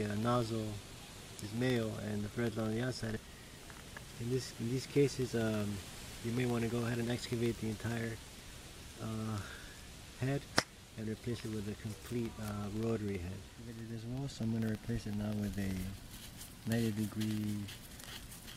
uh, nozzle is male and the threads on the outside. In, this, in these cases, um, you may want to go ahead and excavate the entire uh, head and replace it with a complete uh, rotary head. It as well, so I'm going to replace it now with a 90 degree